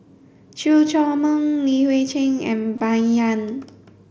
Chew Chor Meng Li Hui Cheng and Bai Yan